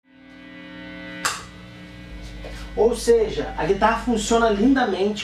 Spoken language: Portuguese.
A guitarra funciona lindamente